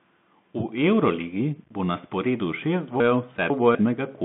V evroligi bo na sporedu šest dvobojev sedmega